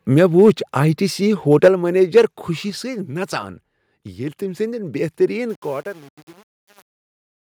مےٚ وچھ I T C hotel manager خوشی سۭتۍ نژان ییٚلہ تٔمۍ سندین بہترین کواٹر نتیجن ہند اعلان آو کرنہٕ